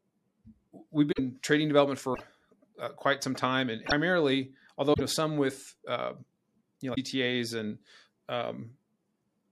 we've been doing trading development for uh, quite some time, and, primarily, although know some with uh, you know CTAs and um,